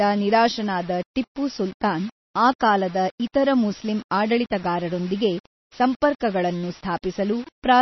ನಿರಾಶನಾದ ಟಿಪ್ಪು ಸುಲ್ತಾನ್ ಆ ಕಾಲದ ಇತರ ಮುಸ್ಲಿಂ ಆಡಳಿತಗಾರರೊಂದಿಗೆ ಸಂಪರ್ಕಗಳನ್ನು ಸ್ಥಾಪಿಸಲು